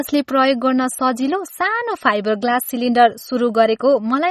ग्यासले प्रयोग गर्न सजिलो सानो फाइबर ग्लास सिलिन्डर सुरु गरेको मलाई